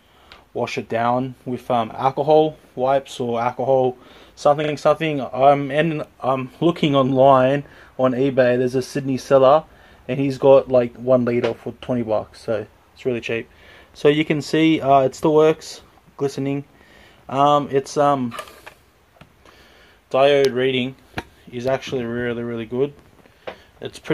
wash it down with um, alcohol wipes or alcohol something something. I'm um, and I'm um, looking online on eBay. There's a Sydney seller, and he's got like one liter for 20 bucks. So it's really cheap. So you can see uh, it still works, glistening. Um, it's um diode reading is actually really, really good. It's pretty